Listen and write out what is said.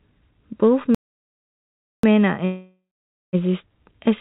both men are